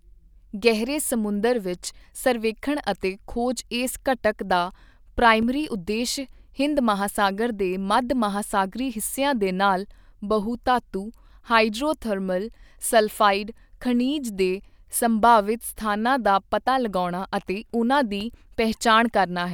ਗਹਿਰੇ ਸਮੁੰਦਰ ਵਿੱਚ ਸਰਵੇਖਣ ਅਤੇ ਖੋਜ ਇਸ ਘਟਕ ਦਾ ਪ੍ਰਾਇਮਰੀ ਉਦੇਸ਼ ਹਿੰਦ ਮਹਾਸਾਗਰ ਦੇ ਮੱਧ ਮਹਾਸਾਗਰੀ ਹਿੱਸਿਆਂ ਦੇ ਨਾਲ ਬਹੁ ਧਾਤੁ ਹਾਇਡ੍ਰੋਥਰਮਲ ਸਲਫਾਇਡ ਖਣਿਜ ਦੇ ਸੰਭਾਵਿਤ ਸਥਾਨਾਂ ਦਾ ਪਤਾ ਲਗਾਉਣਾ ਅਤੇ ਉਨ੍ਹਾਂ ਦੀ ਪਹਿਚਾਣ ਕਰਨਾ